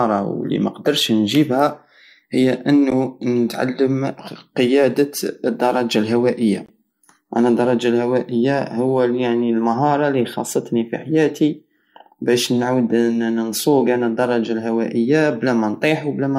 ومقدرتش نجيبها هي انو نتعلم قيادة الدراجة الهوائية أنا الدراجة الهوائية هو يعني المهارة الي خاصتني في حياتي بش نعاود نصوق أنا الدراجة الهوائية بلا مانطيح وبلا